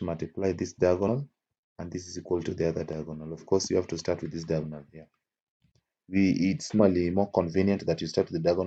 multiply this diagonal and this is equal to the other diagonal of course you have to start with this diagonal here we it's normally more convenient that you start with the diagonal